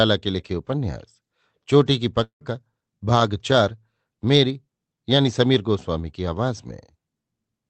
के लिखे उपन्यास चोटी की का भाग चार मेरी यानी समीर गोस्वामी की आवाज में